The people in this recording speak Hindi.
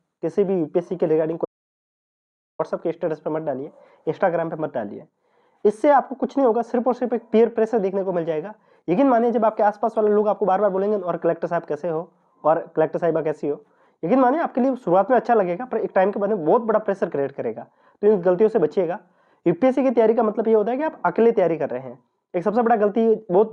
किसी भी यूपीएससी के रिगार्डिंग कोई व्हाट्सअप के स्टेटस पर मत डालिए इंस्टाग्राम पर मत डालिए इससे आपको कुछ नहीं होगा सिर्फ और सिर्फ एक पीयर प्रेशर देखने को मिल जाएगा लेकिन मानिए जब आपके आसपास वाले लोग आपको बार बार बोलेंगे और कलेक्टर साहब कैसे हो और कलेक्टर साहिबा कैसी हो लेकिन मानिए आपके लिए शुरुआत में अच्छा लगेगा पर एक टाइम के बाद में बहुत बड़ा प्रेशर क्रिएट करेगा तो इन गलतियों से बचिएगा यूपीएससी की तैयारी का मतलब ये होता है कि आप अकेले तैयारी कर रहे हैं एक सबसे बड़ा गलती बहुत